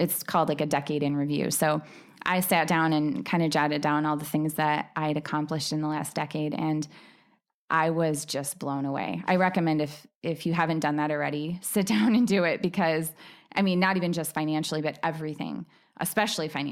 it's called like a decade in review. So I sat down and kind of jotted down all the things that I had accomplished in the last decade, and I was just blown away. I recommend if if you haven't done that already, sit down and do it because I mean, not even just financially, but everything, especially